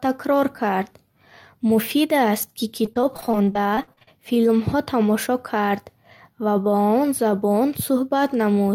такрор кард. Муфид аст, ки китоб хонда, филмҳо тамошо кард ва бо он забон сӯҳбат намуд.